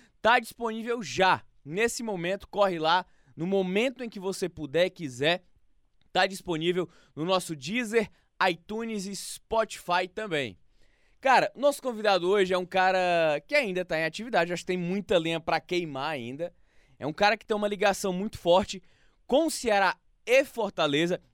Tá disponível já. Nesse momento, corre lá. No momento em que você puder e quiser, tá disponível no nosso Deezer, iTunes e Spotify também. Cara, nosso convidado hoje é um cara que ainda está em atividade, acho que tem muita lenha para queimar ainda. É um cara que tem uma ligação muito forte com o Ceará e Fortaleza.